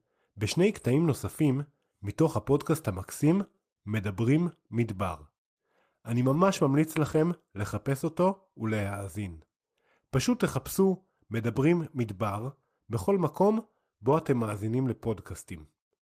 בשני קטעים נוספים מתוך הפודקאסט המקסים מדברים מדבר. אני ממש ממליץ לכם לחפש אותו ולהאזין. פשוט תחפשו מדברים מדבר בכל מקום בו אתם מאזינים לפודקאסטים.